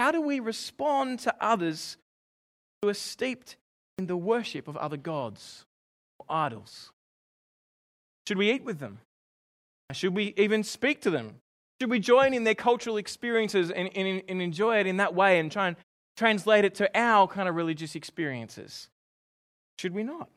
How do we respond to others who are steeped in the worship of other gods or idols? Should we eat with them? Uh, should we even speak to them? Should we join in their cultural experiences and, and, and enjoy it in that way and try and translate it to our kind of religious experiences? Should we not?